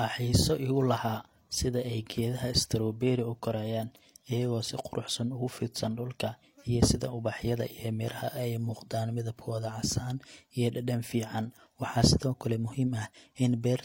xiiso iigu lahaa sida ay geedaha strawberry u korayaan, iyagoo si quruxsan ugu fidsan dhulka, iyo sida ubaxyada iyo miraha ay u muuqdaan midabkooda casaan iyo dhadhan fiican. Waxaa sidoo kale muhiim ah in beertaan